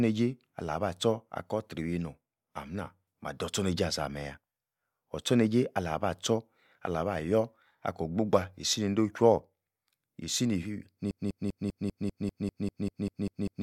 or-tchor-neijei asameh-yah or-tchorneijei alabah-tchor, alaba yor ako'h ogbogbah isi nei-d-ochwuor, isi-nini, isi-kali